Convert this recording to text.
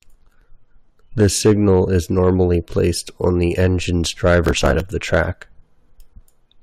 The signal is normally placed on the engine driver's side of the track.